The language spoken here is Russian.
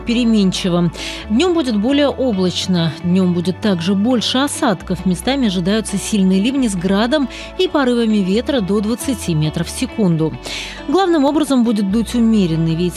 переменчивым. Днем будет более облачно. Днем будет также больше осадков. Местами ожидаются сильные ливни с градом и порывами ветра до 20 метров в секунду. Главным образом будет дуть умеренный ветер